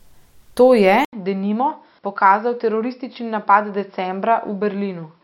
To je, denimo, pokazal teroristični napad decembra v Berlinu.